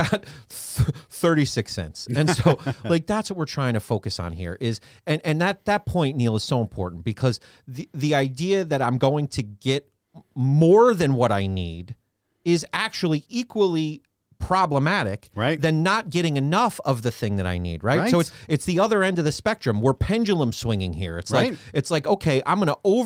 got th- 36 cents. And so like that's what we're trying to focus on here is and and that that point Neal is so important because the the idea that I'm going to get more than what I need is actually equally problematic right. than not getting enough of the thing that I need, right? right? So it's it's the other end of the spectrum. We're pendulum swinging here. It's right. like it's like okay, I'm going to